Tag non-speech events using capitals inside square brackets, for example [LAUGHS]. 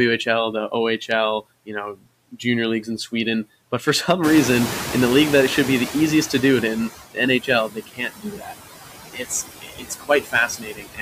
WHL, the OHL, you know, junior leagues in Sweden, but for [LAUGHS] some reason in the league that it should be the easiest to do it in, the NHL, they can't do that. It's it's quite fascinating